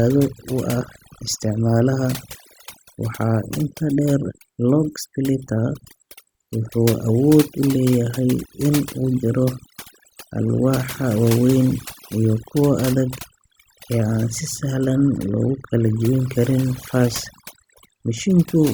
u ah isticmaalaha. Waxaa inta dheer Log Splitter wuxuu awood u leeyahay in uu jiro alwaaha wawayn iyo kuwo adag ee aan si sahlan loogu kala jeebin karin faas. Mishiinku